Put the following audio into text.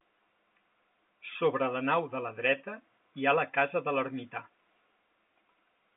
Sobre la nau de la dreta hi ha la casa de l'ermità.